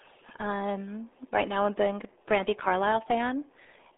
Um, right now I'm being a Brandi Carlile fan.